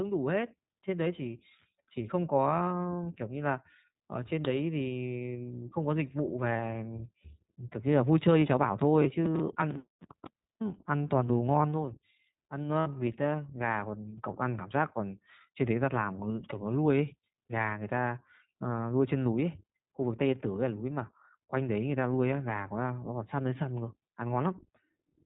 đủ hết trên đấy chỉ chỉ không có kiểu như là ở trên đấy thì không có dịch vụ về kiểu như là vui chơi như cháu bảo thôi chứ ăn Ừ, ăn toàn đồ ngon thôi ăn ờ, vịt á, gà còn cậu ăn cảm giác còn trên đấy ta làm còn kiểu nó nuôi ấy. gà người ta ờ, nuôi trên núi ấy. khu vực Tây Yên Tử ấy là núi mà quanh đấy người ta nuôi á, gà của ta nó còn săn tới săn cơ ăn ngon lắm